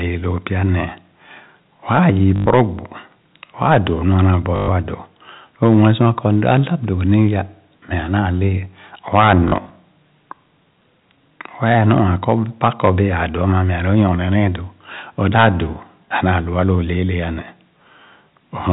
a´naa bɔlõõ a´dõõ. Lõ o´mue sua kɔ m´dã a lãp dugu nẽẽ i´ya me´ a a´naa lee, waa nɔ, waa é nɔ ããn kɔ ba kɔ bẽẽ aa doo ama me´a lõ õ´nyorne nee dõõ. Õ dãp dõõ amà a lu